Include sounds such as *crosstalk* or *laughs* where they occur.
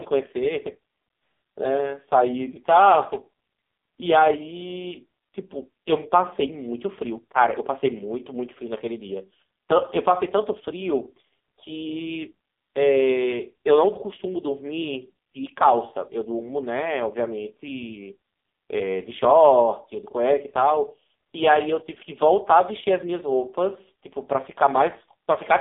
de conhecer, *laughs* né? Saído e tal. E aí, tipo, eu me passei muito frio. Cara, eu passei muito, muito frio naquele dia. Tan- Eu passei tanto frio que é, eu não costumo dormir de calça. Eu durmo, né, obviamente, é, de short, ou de cueca e tal. E aí eu tive que voltar a vestir as minhas roupas, tipo, pra ficar mais, para ficar